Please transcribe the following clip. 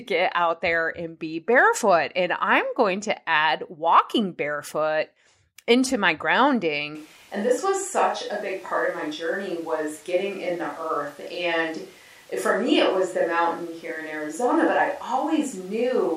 get out there and be barefoot? And I'm going to add walking barefoot into my grounding and this was such a big part of my journey was getting in the earth and for me it was the mountain here in Arizona but I always knew